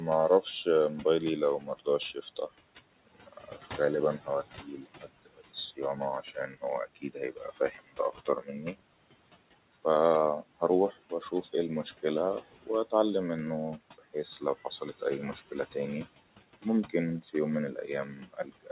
معرفش مبيلي لو مرضاش يفتح غالبن هوديه لحد للصيانة عشان هو اكيد هيبئى فاهم ده اكتر مني فهروح وشوف ايه المشكلة واتعلم منه بحيس لو حصلت اي مشكلة تاني ممكن في يوم من الايام الجأ